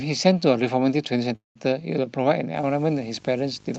he's sent to a reformative training centre it would provide an environment that his parents did not give him